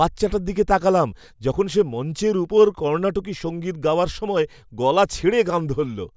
বাচ্চাটার দিকে তাকালাম যখন সে মঞ্চের ওপর কর্ণাটকী সঙ্গীত গাওয়ার সময় গলা ছেড়ে গান ধরল।